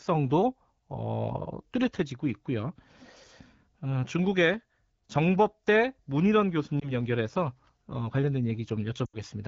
어, 뚜렷해지고 있고요. 어, 중국의 정법대 문일원 교수님 연결해서 어, 관련된 얘기 좀 여쭤보겠습니다.